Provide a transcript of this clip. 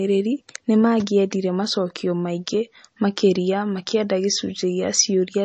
ndũmĩrĩri nĩmangĩendire macokio maingĩ makĩria na makĩenda gĩcunjĩ gĩa ciũria